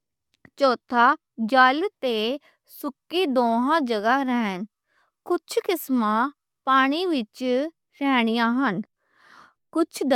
چوتھا، جل اتے سوکھی دوہاں جگہ رہندے نیں۔ کجھ قسمے جل وچ رہندیاں نیں، کجھ